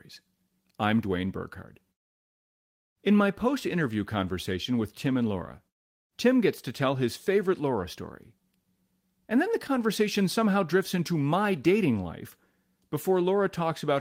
I'm Dwayne Burkhard. In my post interview conversation with Tim and Laura, Tim gets to tell his favorite Laura story. And then the conversation somehow drifts into my dating life before Laura talks about